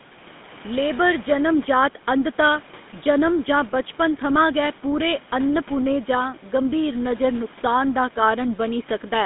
labour जनम जात अंधता जन्म जां बचपन थमां गै पूरे अ'न्नपुने जां गंभीर नजर नुक्सान दा कारण बनी सकदा